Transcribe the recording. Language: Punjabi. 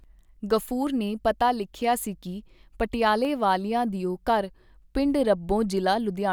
ਗ਼ਫੂਰ ਨੇ ਪਤਾ ਲਿਖਿਆ ਸੀ ਕੀ ਪਟਿਆਲੇ ਵਾਲਿਆਂ ਦਿਓ ਘਰ ਪਿੰਡ ਰੱਬੋਂ ਜ਼ਿਲ੍ਹਾ ਲੁਧਿਆਣਾ.